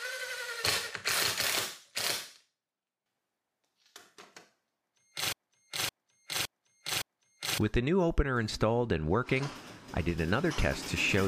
With the new opener installed and working, I did another test to show